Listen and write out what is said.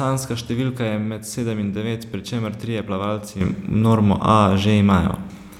sanjska številka je med sedem in devet, pri čemer trije plavalci normo A že imajo.